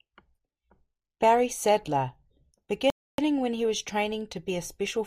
Barry Sadler, beginning when he was training to be a Special